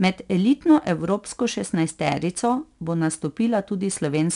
Med elitno evropsko šestnajsterico bo nastopila tudi slovenska